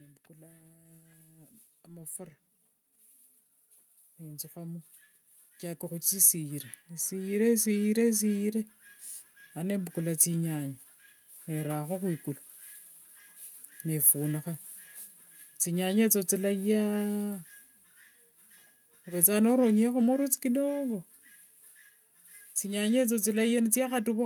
nembukula amafura, nenzukhamo, ninjaka khuchishera, sirire sirire nemala mbukula thinyanya nerakho khwikulu nefunikha, thinyanya etho thilayia ovethanga noronyiekhomo ruthi kidogoo, thinyanya etho thilayia nithiakhatuvukha,